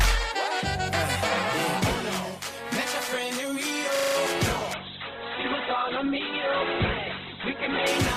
Met friend in Rio. She was all on me. Oh. We can make